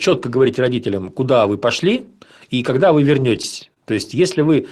четко говорить родителям, куда вы пошли и когда вы вернетесь. То есть, если вы